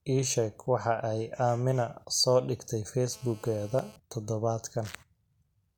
ii sheeg waxa ay amina soo dhigtay facebook-geeda todobaadkan